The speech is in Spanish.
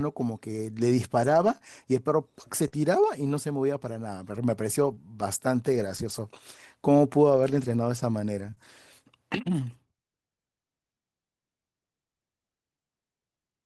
como que le disparaba y el perro ¡pac! se tiraba y no se movía para nada. Pero me pareció bastante gracioso. ¿Cómo pudo haberle entrenado de esa manera?